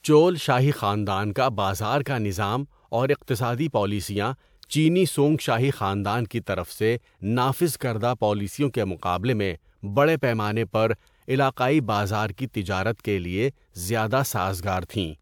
چول شاہی خاندان کا بازار کا نظام اور اقتصادی پالیسیاں چینی سونگ شاہی خاندان کی طرف سے نافذ کردہ پالیسیوں کے مقابلے میں بڑے پیمانے پر، علاقائی بازار کی تجارت کے لیے زیادہ سازگار تھیں۔